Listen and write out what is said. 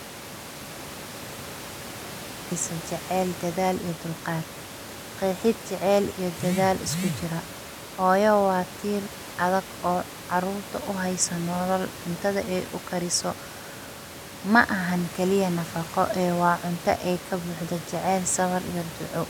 muujinaysa jecel dedaal iyo dulqaad, qeexid jecel iyo dedal isku jira, hooyo waa tiir adhag oo carurta uhaysa nolol cuntada ay ukariso ma ahan kaliya nafaqo ee waa cunta ay ka buxdo jecel sabar iyo duco.